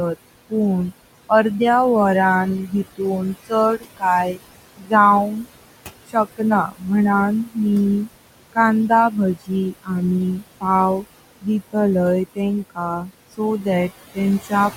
पन आर्द्या वोरां भीतून छद काय। जऊंग शाकना मानां मी कांदा भाजीं आनी पाव दितलाई तेंका सो देत तेंचा